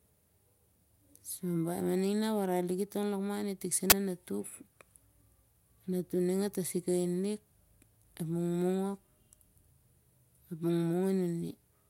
mading na warai liki tong lakman i tik sen a natuk, natun ning a tasik hain lik, ep mung mung hok, ep mungmung anun